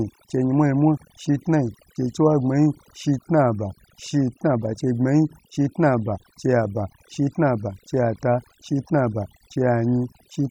che yinmwa yimwa shitnayi che chiwagbayi shitnaba shitnaba chegmay shitnaba chaba shitnaba chata shitnaba chayi